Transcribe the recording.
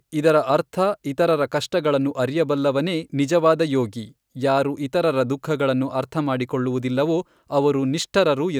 ಇದರ ಅರ್ಥ ಇತರರ ಕಷ್ಟಗಳನ್ನು ಅರಿಯಬಲ್ಲವನೇ ನಿಜವಾದ ಯೋಗಿ, ಯಾರು ಇತರರ ದುಖಃಗಳನ್ನು ಅರ್ಥ ಮಾಡಿಕೊಳ್ಳುವುದಿಲ್ಲವೋ ಅವರು ನಿಷ್ಠರರು ಎಂದು.